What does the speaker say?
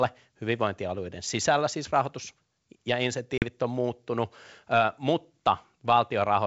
hyvinvointialueiden sisällä, siis rahoitus ja insentiivit on muuttunut, mutta